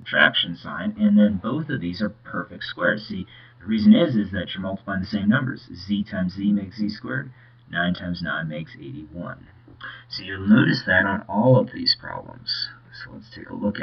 subtraction sign, and then both of these are perfect squares. See, the reason is, is that you're multiplying the same numbers. z times z makes z squared, 9 times 9 makes 81. So you'll notice that on all of these problems. So let's take a look at